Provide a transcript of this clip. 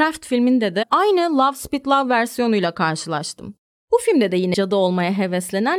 Craft filminde de aynı Love Spit Love versiyonuyla karşılaştım. Bu filmde de yine cadı olmaya heveslenen